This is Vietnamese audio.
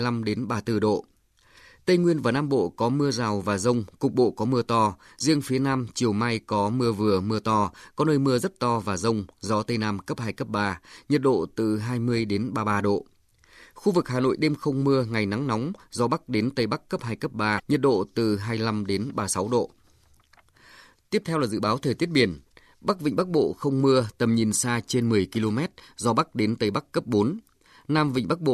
đến 34 độ. Tây Nguyên và Nam Bộ có mưa rào và rông, cục bộ có mưa to. Riêng phía Nam, chiều mai có mưa vừa mưa to, có nơi mưa rất to và rông, gió Tây Nam cấp 2, cấp 3, nhiệt độ từ 20 đến 33 độ. Khu vực Hà Nội đêm không mưa, ngày nắng nóng, gió Bắc đến Tây Bắc cấp 2, cấp 3, nhiệt độ từ 25 đến 36 độ. Tiếp theo là dự báo thời tiết biển. Bắc Vịnh Bắc Bộ không mưa, tầm nhìn xa trên 10 km, gió Bắc đến Tây Bắc cấp 4, Nam Vịnh Bắc Bộ